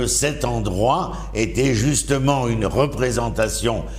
cet endroit était justement une représentation